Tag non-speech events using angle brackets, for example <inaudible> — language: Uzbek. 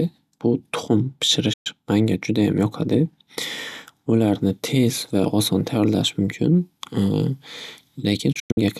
bu tuxum pishirish manga judayam yoqadi. <noise> Ularni tez va oson tayyorlash mumkin, <hesitation> lekin shunga